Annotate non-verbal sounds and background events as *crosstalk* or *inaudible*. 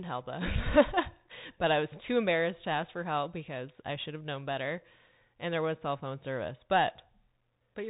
help us. *laughs* *laughs* but I was too embarrassed to ask for help because I should have known better. And there was cell phone service, but but